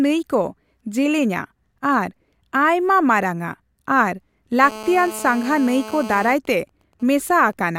ᱱᱟᱹᱭ ᱠᱚ ᱡᱮᱹᱞᱮᱹᱧᱟ ᱟᱨ ᱟᱭᱢᱟ ᱢᱟᱨᱟᱝᱟ ᱟᱨ ᱞᱟᱹᱠᱛᱤᱭᱟᱱ ᱥᱟᱸᱜᱷᱟ ᱱᱟᱹᱭ ᱠᱚ ᱫᱟᱨᱟᱭᱛᱮ ᱢᱮᱥᱟ ᱟᱠᱟᱱᱟ